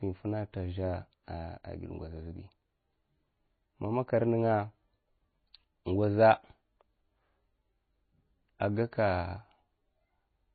nfuna nta zhe agide ngoza azbay, ma makar nenga ngoza aga ka